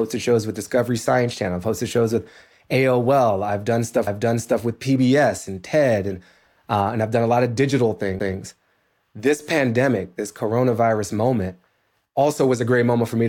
hosted shows with Discovery Science Channel. I've hosted shows with AOL. I've done stuff with PBS and TED, and uh, and I've done a lot of digital things. This pandemic, this coronavirus moment, also was a great moment for me to